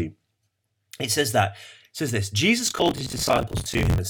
It says that says this Jesus called his disciples to him and